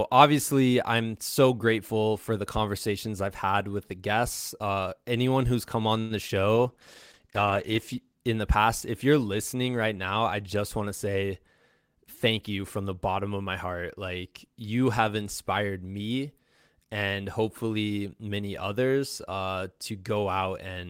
obviously, I'm so grateful for the conversations I've had with the guests. Uh, anyone who's come on the show, uh, if in the past, if you're listening right now, I just want to say thank you from the bottom of my heart. Like, you have inspired me and hopefully many others uh, to go out and